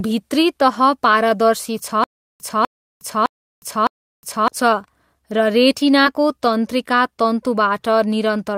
भित्री तह पारदर्शी छ ढाक्छ, र रेटिनाको तन्त्रिका तन्तुबाट निरन्तर